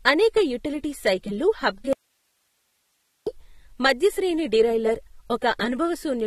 అనేక యుటిలిటీ సైకిళ్ళు హబ్ మధ్య శ్రేణి డీరైల్లర్ ఒక అనుభవశూన్యుడుకి